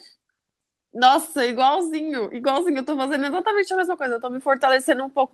Nossa, igualzinho, igualzinho. Eu tô fazendo exatamente a mesma coisa. Eu tô me fortalecendo um pouco